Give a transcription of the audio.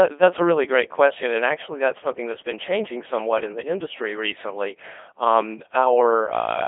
that, that's a really great question, and actually, that's something that's been changing somewhat in the industry recently. Um, our uh,